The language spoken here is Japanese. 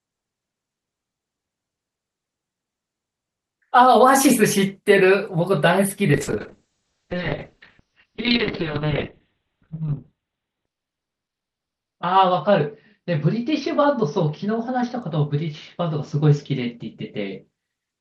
あ、オアシス知ってる。僕大好きです。で、いいですよね。うん。ああ、わかる。で、ブリティッシュバンド、そう、昨日話した方もブリティッシュバンドがすごい好きでって言ってて、